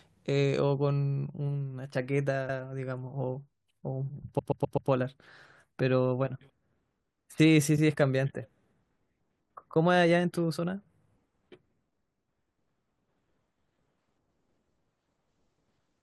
eh, o con una chaqueta, digamos, o, o un polar. Pero bueno, sí, sí, sí, es cambiante. ¿Cómo es allá en tu zona?